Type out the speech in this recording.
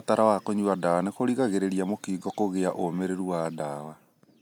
wa kũnyua ndawa nĩkũgiragĩrĩriIa mũkingo kũgia ũmĩrĩrũ wa ndawa.